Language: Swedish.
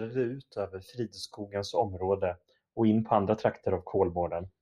ut över Fridskogens område och in på andra trakter av Kolmården.